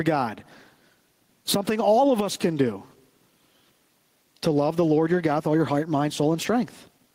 God? Something all of us can do to love the Lord your God with all your heart, mind, soul, and strength.